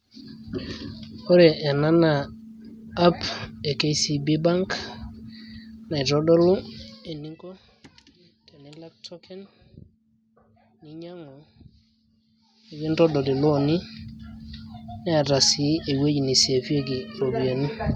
Ore ena naa app e kcb bank, naitodolu eninko tenilak token ,ninyang'u, nikintodol ilooni, neeta si ewueji niseevieki iropiyiani.